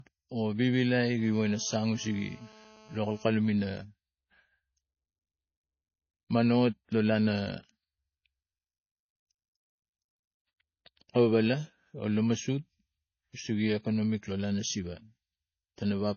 o vivilai ga sang sege ga kalkalum ina manot lo lana kowala o lamasuk